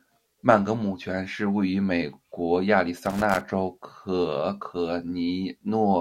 曼格姆泉是位于美国亚利桑那州可可尼诺